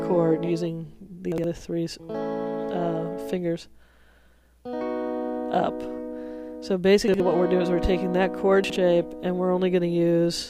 chord using the other three uh, fingers up. So basically, what we're doing is we're taking that chord shape and we're only going to use